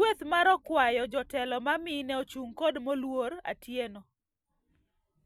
kweth mar okwayo jotelo ma mine ochung kod moluor Atieno